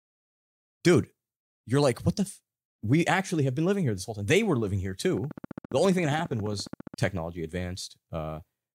dude, you're like, what the? F-? We actually have been living here this whole time. They were living here too. The only thing that happened was technology advanced. Uh,